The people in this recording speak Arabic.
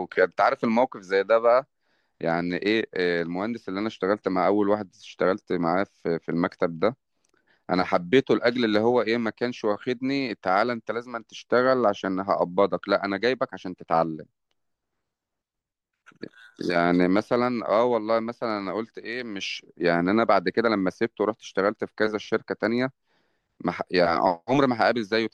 يعني انت عارف الموقف زي ده بقى يعني ايه إيه، المهندس اللي انا اشتغلت مع اول واحد اشتغلت معاه في في المكتب ده انا حبيته لاجل اللي هو ايه ما كانش واخدني تعالى انت لازم أن تشتغل عشان هقبضك لا انا جايبك عشان تتعلم يعني مثلا اه والله مثلا انا قلت ايه مش يعني انا بعد كده لما سبته ورحت اشتغلت في كذا شركة تانية ما ح... يعني عمري ما هقابل زيه